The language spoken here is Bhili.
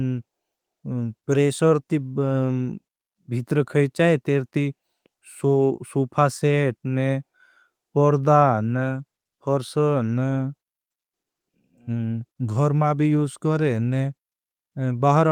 प्रेशर ती भीतर खैचाए। तेर ती सूफा सेट ने पर्दा ने फर्सन ने घर मा भी यूज़ करे ने बाहर